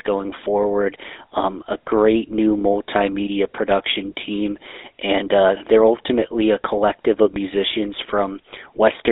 going forward. Um, a great new multimedia production team, and uh, they're ultimately a collective of musicians from Western